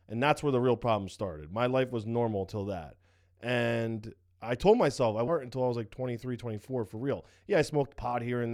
And that's where the real problem started. My life was normal till that. And I told myself I start until I was like 23, 24 for real. Yeah, I smoked pot here and